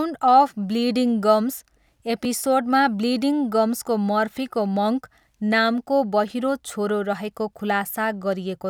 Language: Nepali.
अफ ब्लिडिङ गम्स' एपिसोडमा ब्लिडिङ गम्सको मर्फीको मङ्क नामको बहिरो छोरो रहेको खुलासा गरिएको